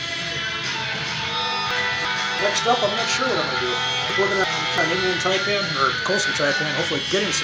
next up, I'm not sure what I'm going to do. i keep working on an inland taipan, or coastal taipan, hopefully getting some